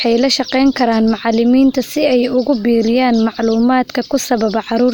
waxay la shaqayn karaan macalimiinta si ay ugu biiriyaan macluumaadka ku saabsan